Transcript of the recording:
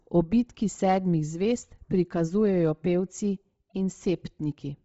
o bitki sedmih zvezd prikazujejo pevci in septniki.